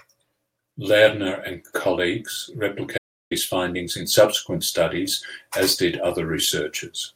Lerner and colleagues replicated these findings in subsequent studies, as did other researchers.